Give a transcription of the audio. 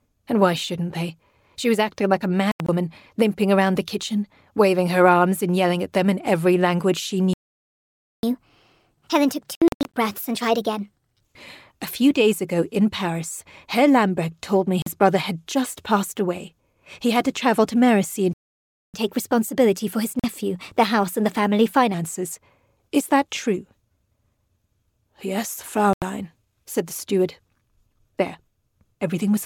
And why shouldn't they? She was acting like a madwoman, limping around the kitchen, waving her arms and yelling at them in every language she knew. Helen took two deep breaths and tried again. A few days ago in Paris, Herr Lambrecht told me his brother had just passed away. He had to travel to Meresee and take responsibility for his nephew, the house, and the family finances. Is that true? Yes, Fraulein, said the steward. There. Everything was